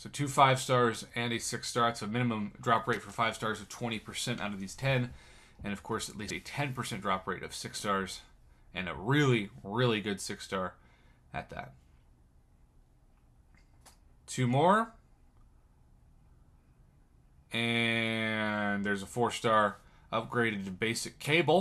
So two five stars and a six star. It's a minimum drop rate for five stars of 20% out of these 10. And of course, at least a 10% drop rate of six stars. And a really, really good six star at that. Two more. And there's a four star upgraded to basic cable.